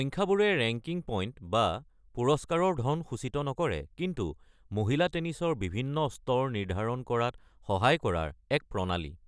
সংখ্যাবোৰে ranking point, বা পুৰষ্কাৰৰ ধন সূচিত নকৰে, কিন্তু মহিলা টেনিছৰ বিভিন্ন স্তৰ নিৰ্ধাৰণ কৰাত সহায় কৰাৰ এক প্ৰণালী।